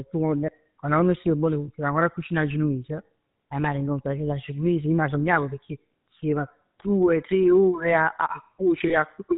tutt content. Quann 'a nonna stev bona mi mettev ancor a cucinà 'a genuves, m'arricord chella genoves ij m' 'a sognavo pecchè stev due o tre ore a cuocere, a cuocere